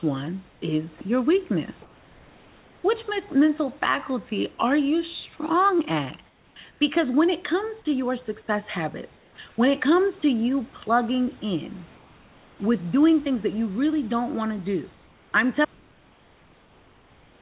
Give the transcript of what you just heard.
one is your weakness? Which me- mental faculty are you strong at? Because when it comes to your success habits, when it comes to you plugging in with doing things that you really don't want to do, I'm telling to